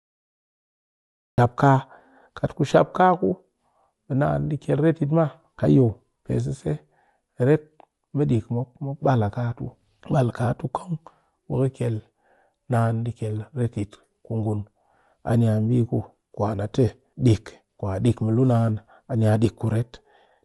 tul shap kaa, kat ku shap kaa ku ɓe naan dɨ kyel retyit maa hayo pe sese mu dick mop ret mɨ mop bal a kaa tuu ɓe naan di kyel retyit ku ngun ani ya mbi kwan a te dick kwa dick mɨ lu naan a niya kuret